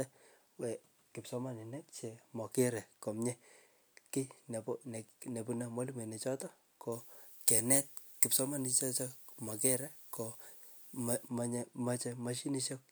kipsomaninik chemogere komie kit nebune mwalimuinik choto ko kinet kipsomanishe choto mogere komie komache mashinishek